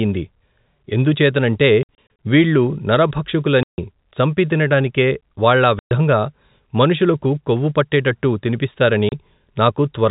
అయింది ఎందుచేతనంటే వీళ్లు నరభక్షకులనీ చంపితినటానికే, వాళ్ళా విధంగా మనుషులకు కొవ్వు పట్టేటట్టు తినిపిస్తారనీ నాకు